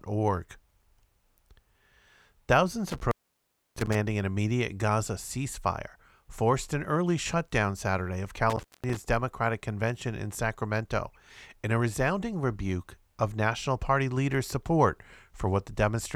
Thousands demanding an immediate Gaza ceasefire forced an early shutdown Saturday of California's Democratic Convention in Sacramento in a resounding rebuke of National Party leaders' support for what the demonstrators